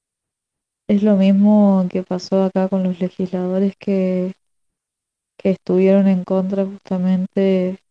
Es lo mismo que pasó acá con los legisladores que, que estuvieron en contra justamente